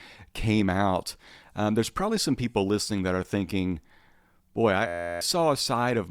came out. Um, there's probably some people listening that are thinking boy, I, saw a side of